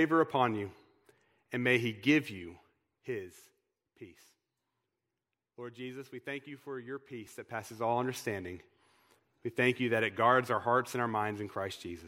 favor upon you, and may he give you his peace. Lord Jesus, we thank you for your peace that passes all understanding. We thank you that it guards our hearts and our minds in Christ Jesus.